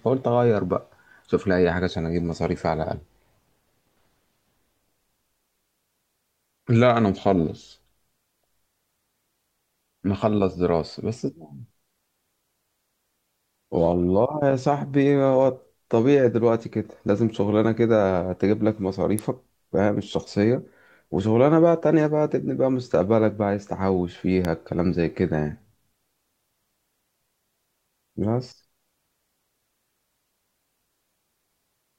فقلت أغير بقى شوف لي أي حاجة عشان أجيب مصاريفي على الأقل لا أنا مخلص مخلص دراسة بس والله يا صاحبي هو طبيعي دلوقتي كده لازم شغلانة كده تجيب لك مصاريفك فاهم الشخصية وشغلانة بقى تانية بقى تبني بقى مستقبلك بقى عايز تحوش فيها الكلام زي كده يعني بس